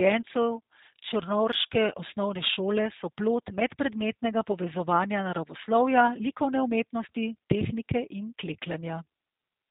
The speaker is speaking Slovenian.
gojencev črnovrške osnovne šole so plod medpredmetnega povezovanja naravoslovja, likovne umetnosti, tehnike in klekljanja.